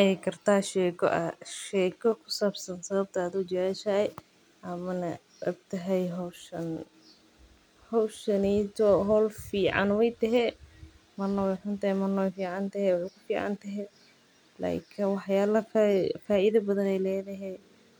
kartaa sheeka ku sabsan sababta aad ujeceshahay ama unecbahay howshan faida badan ayeey ledahay